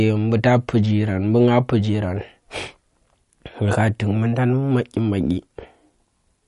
ɓu ta pigirang bu nga pigirang nga ka tuk mudang madyi madyi